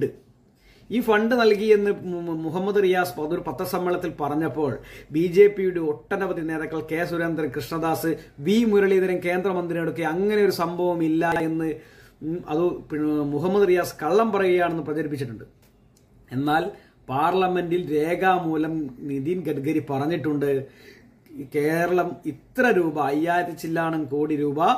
ഈ ഫണ്ട് നൽകി എന്ന് മുഹമ്മദ് റിയാസ് പൊതു പത്രസമ്മേളനത്തിൽ പറഞ്ഞപ്പോൾ ബി ജെ പിയുടെ ഒട്ടനവധി നേതാക്കൾ കെ സുരേന്ദ്രൻ കൃഷ്ണദാസ് വി മുരളീധരൻ കേന്ദ്രമന്ത്രിയോടൊക്കെ അങ്ങനെ ഒരു സംഭവം ഇല്ല എന്ന് അത് മുഹമ്മദ് റിയാസ് കള്ളം പറയുകയാണെന്ന് പ്രചരിപ്പിച്ചിട്ടുണ്ട് എന്നാൽ പാർലമെന്റിൽ രേഖാമൂലം നിതിൻ ഗഡ്കരി പറഞ്ഞിട്ടുണ്ട് കേരളം ഇത്ര രൂപ അയ്യായിരത്തി ചില്ലാണം കോടി രൂപ